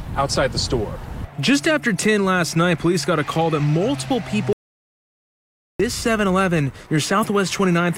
outside the store. Just after 10 last night, police got a call that multiple people this 7 Eleven near Southwest 29th